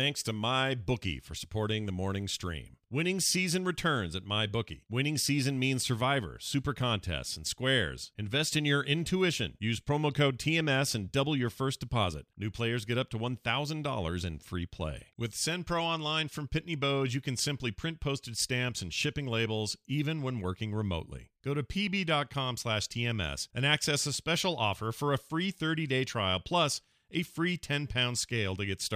Thanks to MyBookie for supporting the morning stream. Winning season returns at MyBookie. Winning season means Survivor, Super Contests, and Squares. Invest in your intuition. Use promo code TMS and double your first deposit. New players get up to $1,000 in free play. With SendPro Online from Pitney Bowes, you can simply print postage stamps and shipping labels, even when working remotely. Go to pb.com slash TMS and access a special offer for a free 30-day trial, plus a free 10-pound scale to get